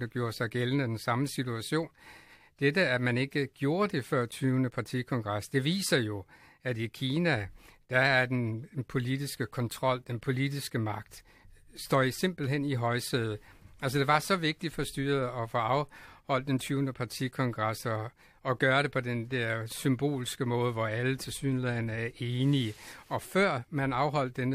gjorde sig gældende, den samme situation. Det der, at man ikke gjorde det før 20. partikongres, det viser jo, at i Kina, der er den, den politiske kontrol, den politiske magt står I simpelthen i højsædet. Altså det var så vigtigt for styret at få afholdt den 20. partikongres og, og gøre det på den der symbolske måde, hvor alle til synligheden er enige. Og før man afholdt denne